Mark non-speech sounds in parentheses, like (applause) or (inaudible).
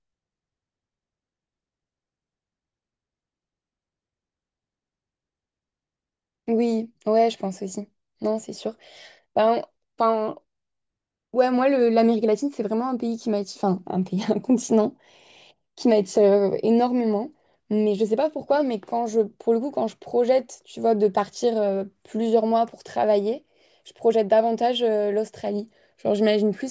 Oui, ouais, je pense aussi. Non, c'est sûr. Ben, enfin, ouais, moi, le- l'Amérique latine, c'est vraiment un pays qui m'attire, enfin, un pays, (laughs) un continent qui m'attire énormément. Mais je sais pas pourquoi, mais quand je, pour le coup, quand je projette, tu vois, de partir euh, plusieurs mois pour travailler, je projette davantage euh, l'Australie. Genre, j'imagine plus